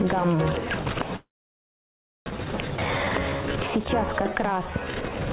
гаммы. Сейчас как раз